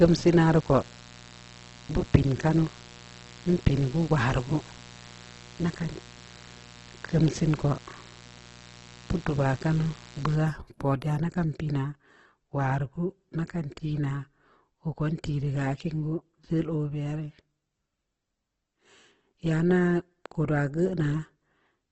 Keumsii aah rii ko, beu pen kanu, npen ni gu waarii gu, nda kan, keumsin ko, beu dubaa kano, beuha. nda kan penaaa, waari gu, nda kan tii naa, oo ko ntii geu aah kiin gu, jeul oo bey arii, nya nda kod waa geu naa,